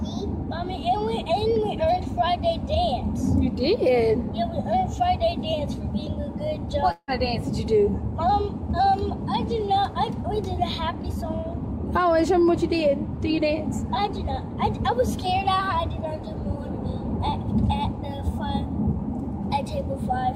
me. Mommy, and we and we earned Friday dance. You did? Yeah, we earned Friday dance for being a good job. What of dance did you do? Um, um, I did not. I we did a happy song. Oh, and show me what you did. Do you dance? I did not. I, I was scared out. I did not do one at at the fun at table five